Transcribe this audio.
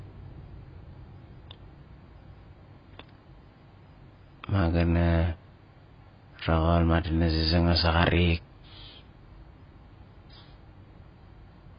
ma ga na raxal madina zazangas xarik